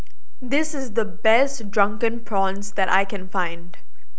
this is the best Drunken Prawns that I can find